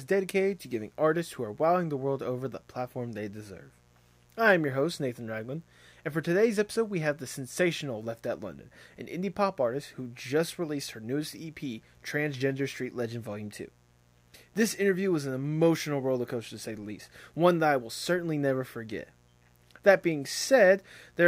dedicated to giving artists who are wowing the world over the platform they deserve. I am your host, Nathan Ragland, and for today's episode, we have the sensational Left at London, an indie pop artist who just released her newest EP, Transgender Street Legend Volume 2. This interview was an emotional rollercoaster, to say the least, one that I will certainly never forget. That being said, there